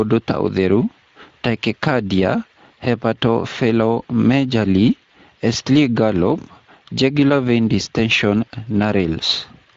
ta ũtheru, tachycardia, hepatosplenomegaly, S3 gallop, jugular vein distension, na rales.